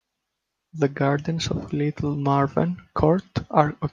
The gardens of Little Malvern court are